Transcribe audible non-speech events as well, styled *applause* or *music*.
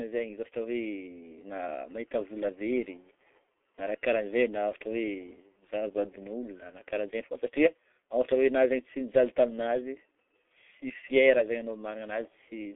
zegny izy ohatra hoe *hesitation* na mahita vola very, na raha karahanzay na ohatra hoe mizaha vadin'olona na karaha zay fô satria ohatra hoe anah zegny tsy nijaly tamin'azy *hesitation* tsy fière zegny anao magnana anazy ts- tsy